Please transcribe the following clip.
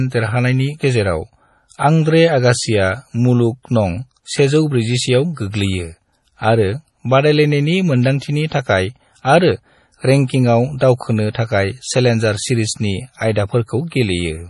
देरहानायनि गेजेराव आंद्रे आगासिआ मुलुग नं 141 आव गैग्लैयो आरो बादायलायनायनि मोनदांथिनि थाखाय आरो रेंकिंआव दावखोनो थाखाय चेलेन्जार सिरिजनि आयदाफोरखौ गेलेयो।